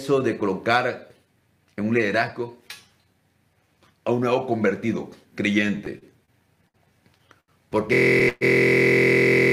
eso, de colocar en un liderazgo a un nuevo convertido, creyente. Porque